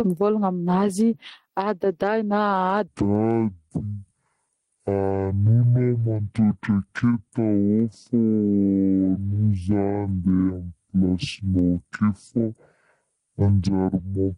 mivôlagna amin'azy: a Daday na a Dady! anio anô miôntohotro akeo ao fô aloha zah mandeha amin'ny placenô akeo fo, manjary